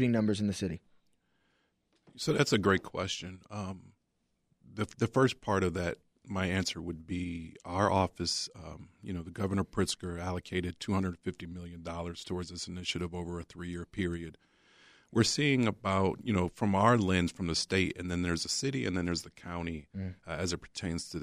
numbers in the city? So that's a great question. Um, the the first part of that my answer would be our office, um, you know, the Governor Pritzker allocated $250 million towards this initiative over a three year period. We're seeing about, you know, from our lens, from the state, and then there's the city, and then there's the county mm. uh, as it pertains to the